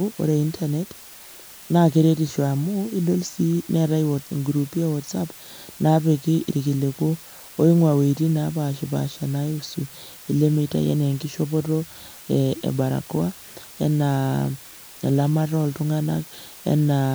ore internet naa keretisho amu idol sii neetae inguruupi e whatsupp naapiki irkiliku oing'ua wuetin napaashipaasha naihusu ele meitai enaa enkishopoto e barakoa enaa elamata oltung'anak, enaa